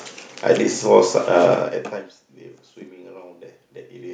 I did saw uh at times they swimming around there that area